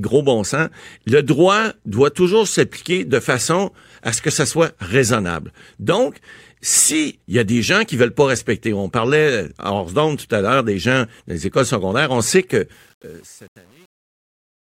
gros bon sens. Hein, le droit doit toujours s'appliquer de façon à ce que ça soit raisonnable. Donc, si il y a des gens qui veulent pas respecter, on parlait à Orsdon tout à l'heure des gens des écoles secondaires, on sait que euh, cette année, les,